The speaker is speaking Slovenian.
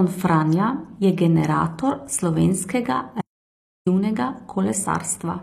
Franja je generator slovenskega rekreativnega kolesarstva.